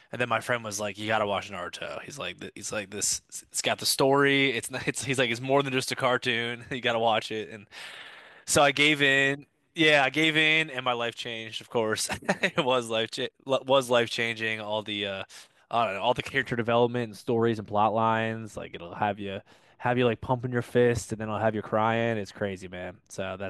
and then my friend was like, "You gotta watch Naruto." He's like, th- "He's like this. It's got the story. It's not. It's he's like it's more than just a cartoon. You gotta watch it." And so I gave in. Yeah, I gave in, and my life changed. Of course, it was life cha was life changing. All the uh, I don't know, all the character development and stories and plot lines. Like it'll have you have you like pumping your fist, and then it'll have you crying. It's crazy, man. So